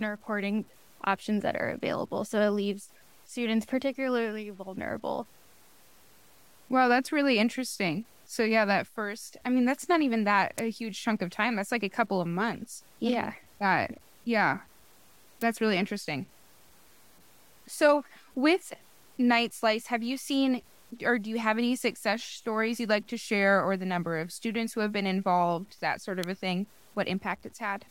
reporting options that are available. So it leaves students particularly vulnerable. Wow, that's really interesting. So yeah, that first, I mean, that's not even that a huge chunk of time. That's like a couple of months. Yeah. That yeah. That's really interesting. So with Night Slice, have you seen or do you have any success stories you'd like to share or the number of students who have been involved, that sort of a thing, what impact it's had?